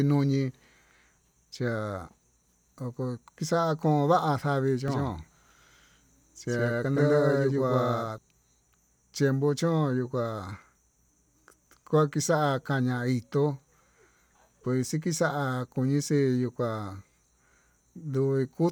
nuñii cha'a oko xa'a kovanja eyon xakan ndeyó ngua yenkon cha'a yo'ó ngua nguakixa kaña hí toó kue xikixa'á, koñixe yuu kuá ndoi kutuu